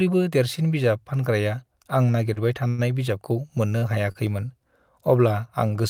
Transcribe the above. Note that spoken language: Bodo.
देरसिन बिजाब फानग्राया आं नागिरबाय थानाय बिजाबखौ मोननो हायाखैमोन, अब्ला आं